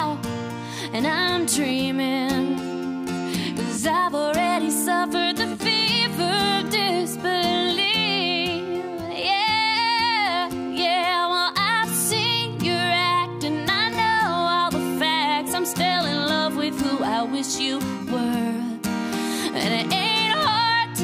and I'm dreaming. Cause I've already suffered the fever of disbelief. Yeah, yeah, well, I've seen your act, and I know all the facts. I'm still in love with who I wish you were. And it ain't hard to